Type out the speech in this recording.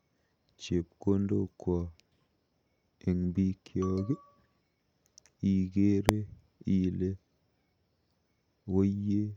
chepkondokwak eng bikyok ikeere ile woiye